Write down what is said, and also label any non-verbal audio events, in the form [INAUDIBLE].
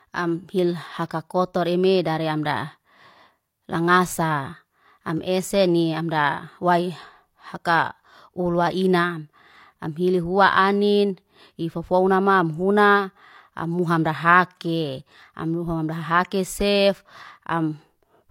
Am hil haka kotoreme dari amda [HESITATION] langasa. Am ese ni amda wai haka ulwa inam. Am hili hua anin, ifa fou nama am huna, am muha amdahake. Amdahake sef, am